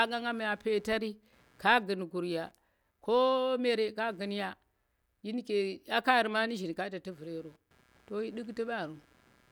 ka nga ma petari, ka gu̱n guur ya, ko mere ka gu̱n ya. dyi nuge a kari ma nu̱zhin ka da tu̱ vu̱r yero to yi nɗu̱kti ɓaro